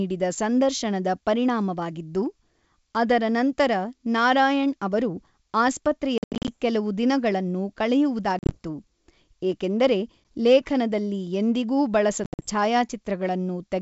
ನೀಡಿದ ಸಂದರ್ಶನದ ಪರಿಣಾಮವಾಗಿದ್ದು, ಅದರ ನಂತರ ನಾರಾಯಣ್ ಅವರು ಆಸ್ಪತ್ರೆಯಲ್ಲಿ ಕೆಲವು ದಿನಗಳನ್ನು ಕಳೆಯುವುದಾಗಿತ್ತು, ಏಕೆಂದರೆ, ಲೇಖನದಲ್ಲಿ ಎಂದಿಗೂ ಬಳಸದ ಛಾಯಾಚಿತ್ರಗಳನ್ನು